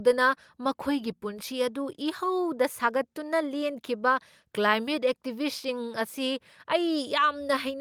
ꯇꯧꯗꯅ ꯃꯈꯣꯏꯒꯤ ꯄꯨꯟꯁꯤ ꯑꯗꯨ ꯏꯍꯧꯗ ꯁꯥꯒꯠꯇꯨꯅ ꯂꯦꯟꯈꯤꯕ ꯀ꯭ꯂꯥꯏꯃꯦꯠ ꯑꯦꯛꯇꯤꯚꯤꯁꯠꯁꯤꯡ ꯑꯁꯤ ꯑꯩ ꯌꯥꯝꯅ